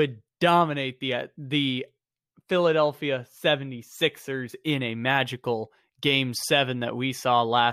dominate the uh, the Philadelphia 76ers in a magical game 7 that we saw last